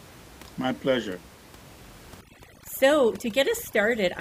My pleasure. So, to get us started,